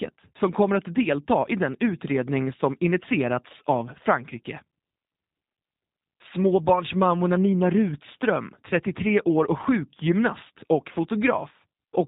som kommer att delta i den utredning som initierats av Frankrike. Småbarnsmammorna Nina Rutström, 33 år och sjukgymnast och fotograf, och